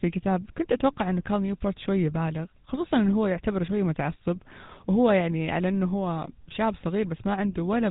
الكتاب كنت أتوقع أنه كال نيوبورت شوي بالغ خصوصا أنه هو يعتبر شوي متعصب وهو يعني على أنه هو شاب صغير بس ما عنده ولا